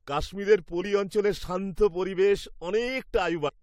কাশ্মীরের পল্লী অঞ্চলের শান্ত পরিবেশ অনেকটা আয়ু